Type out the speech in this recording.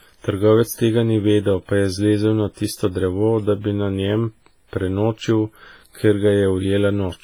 Trgovec tega ni vedel, pa je zlezel na tisto drevo, da bi na njem prenočil, ker ga je ujela noč.